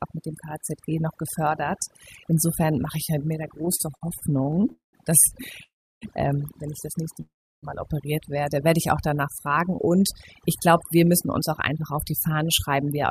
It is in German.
auch mit dem KZG noch gefördert. Insofern mache ich halt mir da große Hoffnung, dass ähm, wenn ich das nächste Mal operiert werde, werde ich auch danach fragen. Und ich glaube, wir müssen uns auch einfach auf die Fahnen schreiben, wir